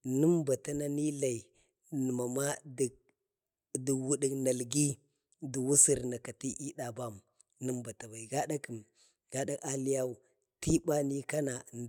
nənbata nani lai mama dək wudək nalgi da usur na kati i dambam, nəm bata bai, gada kəm? gada a liyau tiba nika na əmda